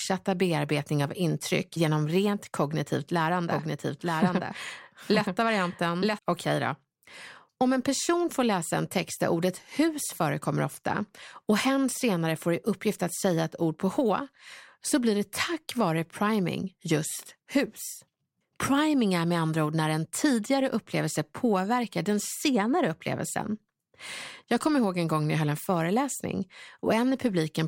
bearbetning av intryck genom rent kognitivt lärande. Lätta varianten, okej okay då. Om en person får läsa en text där ordet hus förekommer ofta och hen senare får i uppgift att säga ett ord på H så blir det tack vare priming just hus. Priming är med andra ord när en tidigare upplevelse påverkar den senare upplevelsen. Jag kommer ihåg en gång när jag höll en föreläsning och en i publiken